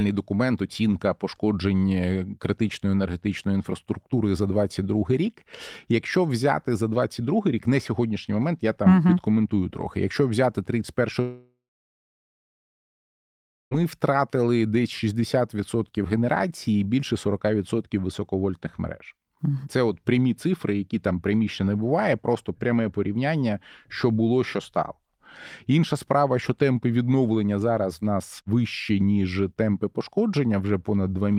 документ, оцінка пошкоджень е, критичної енергетичної інфраструктури за 22 рік. Якщо взяти за 22 рік, не сьогоднішній момент, я там угу. підкоментую трохи. Якщо взяти 31 ми втратили десь 60% генерації і більше 40% високовольтних мереж. Це от прямі цифри, які там приміщені буває, просто пряме порівняння, що було, що стало. Інша справа, що темпи відновлення зараз в нас вищі, ніж темпи пошкодження вже понад два